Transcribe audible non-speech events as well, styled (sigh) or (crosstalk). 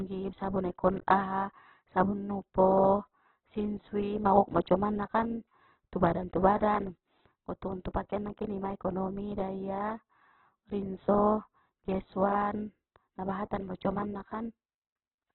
giv sabun ekon-aha sabun nuvo sinshui ima gok mocoman na kan tu badan tu badan (unintelligible) tu pakean nangkin ima ekonomi daia rinso jazz one na bahat an mocomanna kan.